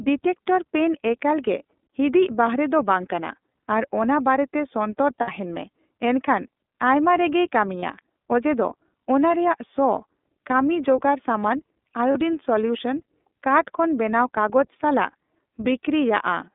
Detector pen ᱮᱠᱟᱞᱜᱮ ᱦᱤᱫᱤᱡᱽ ᱵᱟᱦᱨᱮ ᱫᱚ ᱵᱟᱝ ᱠᱟᱱᱟ ᱟᱨ ᱚᱱᱟ ᱵᱟᱨᱮᱛᱮ ᱥᱚᱱᱛᱚᱨ ᱛᱟᱦᱮᱱ ᱢᱮ, ᱮᱱᱠᱷᱟᱱ ᱟᱭᱢᱟ ᱨᱮᱜᱮ ᱭ ᱠᱟᱹᱢᱤᱭᱟ ᱚᱡᱮ ᱫᱚ ᱚᱱᱟ ᱨᱮᱭᱟᱜ ᱥᱚ ᱠᱟᱢᱤ ᱡᱚᱜᱟᱲ ᱥᱟᱢᱟᱱᱼ ᱟᱭᱳᱰᱤᱱ ᱥᱚᱞᱤᱭᱣᱥᱚᱱ, ᱠᱟᱴ ᱠᱷᱚᱱ ᱵᱮᱱᱟᱣ ᱠᱟᱜᱚᱡᱽ ᱥᱟᱞᱟᱜ ᱵᱤᱠᱨᱤᱭᱟᱜᱼᱟ ᱾